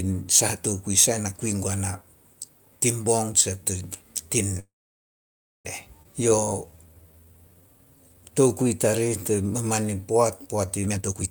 tin saha tokui sai na kui guana tin bong tsi tin neh. Yo tokui tarih tin mamen in poat, poat i mei an tokui